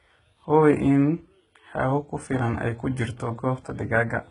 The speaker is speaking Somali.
Hubi in hawo ku filan ay ku jirto goobta digaaga.